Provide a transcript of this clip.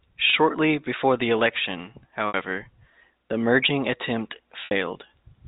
Shortly before the election, however, the merging attempt failed.